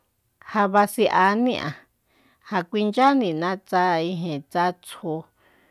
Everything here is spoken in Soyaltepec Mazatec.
ja basi'aní'a ja kuinchyanina tsa ijin tsa tsju